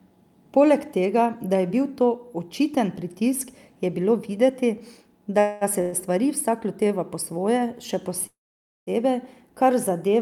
Poleg tega, da je bil to očiten pritisk, je bilo videti, da se stvari vsak loteva po svoje, še posebej, kar zadeva